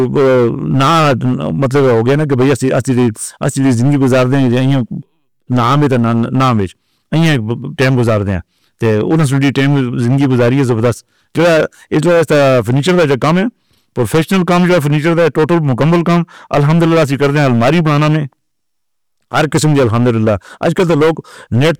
اور نہ مطلب ہو گیا نہ کہ بھائی سی اصلی زندگی گزار لیں۔ نہیں تو نام ہے تو نام نہیں۔ ٹائم گزارتے ہیں تو اُدھم سنگھ جی ٹائم زندگی گزاری ہے زبردست جو اس فنیچر کا کم ہے۔ پیشنل کم تھا۔ فنیچر ٹوٹل مکمل کم۔ الحمدللہ ایسی الماری بنانا نہیں۔ ہر قسم دی الحمدللہ آجکل تو لوگ نیٹ